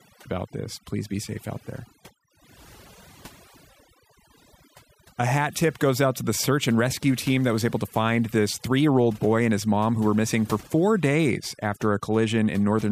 about this. Please be safe out there. A hat tip goes out to the search and rescue team that was able to find this three year old boy and his mom who were missing for four days after a collision in northern